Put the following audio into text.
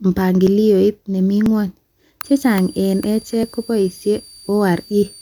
mpangilioit nemi ngwony, chechang eng achee keboishee ORE